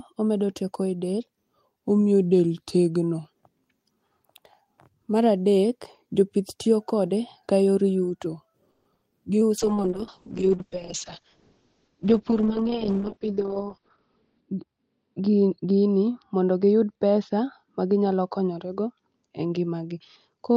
omedo teko e del, omiyo del tegno. Mar adek jopith tiyo kode ka yor yuto, giuso mondo giyud pesa. Jopur mang'eny mapidho gini mondo giyud pesa maginyalo konyorego e ngimagi,